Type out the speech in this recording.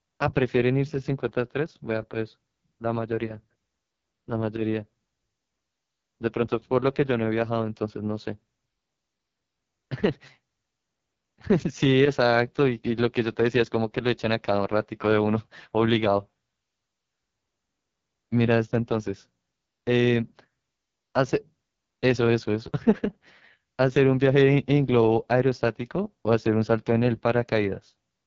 Ah, ¿prefieren irse cincuenta y tres Vea, pues, la mayoría, la mayoría. De pronto, por lo que yo no he viajado, entonces no sé. Sí, exacto. Y, y lo que yo te decía es como que lo echan a cada ratico de uno, obligado. Mira esta entonces. Eh, hace... Eso, eso, eso. ¿Hacer un viaje en, en globo aerostático o hacer un salto en el paracaídas?